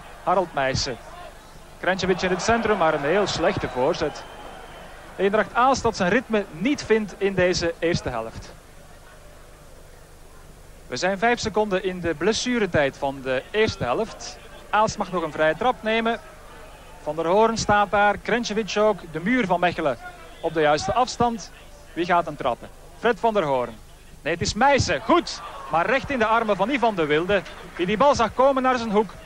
Harald Meijsen. Krentjevic in het centrum, maar een heel slechte voorzet. Eendracht Aals dat zijn ritme niet vindt in deze eerste helft. We zijn vijf seconden in de blessuretijd van de eerste helft. Aals mag nog een vrije trap nemen. Van der Hoorn staat daar, Krentjevic ook, de muur van Mechelen op de juiste afstand. Wie gaat hem trappen? Fred van der Hoorn. Nee, het is Meijsen. Goed. Maar recht in de armen van Ivan de Wilde, die die bal zag komen naar zijn hoek